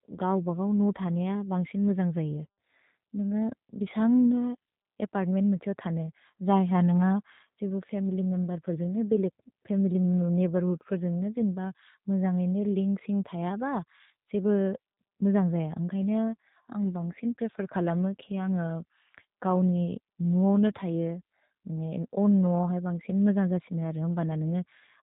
गौ ब गौ नु तनिअ बन्ग्सिन् मुजन्ग् जहिअ। नुन्ग बिशन्ग् न अपर्त्मेन्त् म त्सेओ तनिअ। जहिअ नन्ग त्सेबु फमिल्य् मेम्बेर् पेर्जुन्ग, बेलेक् फमिल्य् नेइघ्बोर्हूद् पेर्जुन्ग जिन्ब मुजन्ग् ऐन लिन्ग् सिन्ग् थय ब त्सेबु मुजन्ग् जहिअ। अन्ग् हैन अन्ग् बन्ग्सिन् प्रेफेर् खलम किअ न्ग गौ नि नुओनत् है, मन्गे उन् नुओन् है बन्ग्सिन् मुजन्ग् जहिअ सिन रम्बनन न्ग